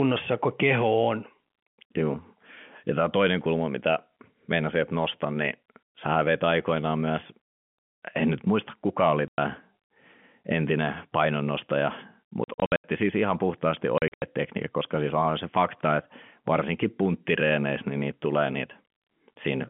kunnossa keho on. Joo. Ja tämä toinen kulma, mitä meinasin, että nostan, niin sä veit aikoinaan myös, en nyt muista kuka oli tämä entinen painonnostaja, mutta opetti siis ihan puhtaasti oikeat tekniikat, koska siis on se fakta, että varsinkin punttireeneissä niin niitä tulee niitä siinä